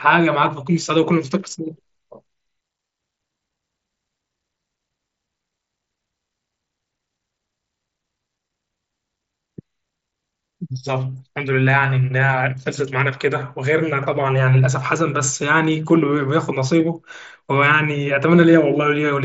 حاجه معاك بكل السعاده وكل مفتقد بالظبط الحمد لله يعني انها خلصت معانا بكده وغيرنا طبعا يعني للاسف حزن بس يعني كله بياخد نصيبه ويعني اتمنى ليا والله وليا